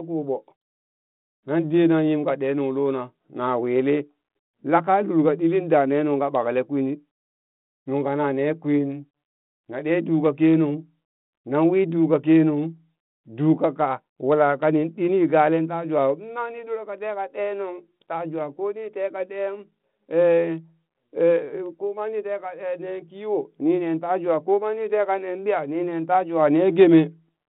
nwakoɓo nan dena yim kaɗe nuŋ lona na willi laka lul ka ɗili dane nunghka ɓakle kwini, nungka nane kwin na ɗe duu ka kenung nan wi duu ka kenung duu kaka wula ka ninɗi ni galen ta jwa inma ni ɗoren ka teka ɗe nuŋ ta jwa ko ni teen ka nee koma ni teka ɗe ne kiwo nine ta jwa koma ni tanka neen ɓiya nine ta jwa nine geme